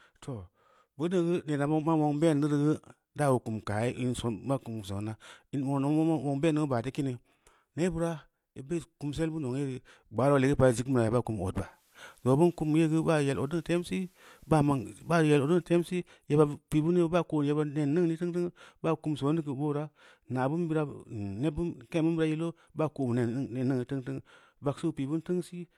toh ko dən gə nnenna’a ma’a woŋ mben da rə da’a ‘o’ kum ka’a ye ən son ba’a kum soná əni nebira’a ‘i’ bé kumsel bon oʒuŋ yerié gbaro’o asotkina’a ba’a kum ot ba’a toh ba’n kum ‘e’ gə ba’a yɛ pt niŋ temsi’i ba’a, ba’a yɛ ot niŋ temsi’i yeba’a piin ban yeɛ ba’a kum soné kə ba’o ra’a na’a baŋn ko on nnen niŋ ne təuŋ-təuŋ sii